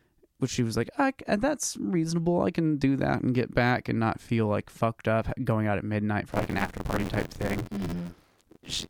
which she was like, that's reasonable. I can do that and get back and not feel like fucked up going out at midnight for like an after party type thing. Mm-hmm she,